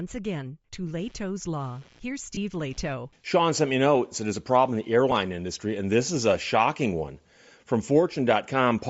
once again to Lehto's Law. Here's Steve Lehto. Sean sent me a note, there's a problem in the airline industry, and this is a shocking one. From Fortune.com,